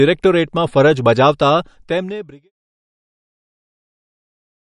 ડિરેક્ટોરેટમાં ફરજ બજાવતા તેમને બ્રિગેડિયરના હોદ્દા પર બઢતી આપવામાં આવી